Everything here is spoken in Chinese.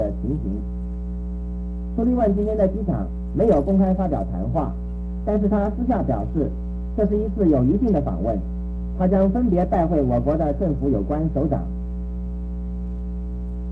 的情形。丘利文今天在机场没有公开发表谈话，但是他私下表示，这是一次有一定的访问，他将分别拜会我国的政府有关首长。